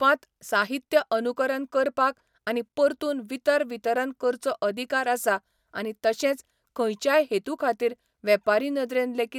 साहित्य अनुकरन करपाक आनी परतून वितर वितरन करचो अदिकार आसा आनी तशेंच खंयच्याय हेतू खातीर वेपारी नदरेन लेगीत